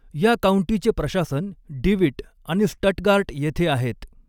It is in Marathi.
या काउंटीचे प्रशासन डिविट आणि स्टटगार्ट येथे आहेत.